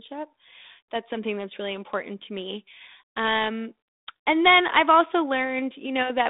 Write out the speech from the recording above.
that's something that's really important to me um, and then I've also learned, you know, that